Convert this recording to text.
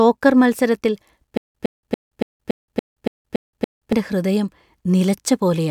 Soccer മത്സരത്തിൽ ഹൃദയം നിലച്ചപോലെയായി.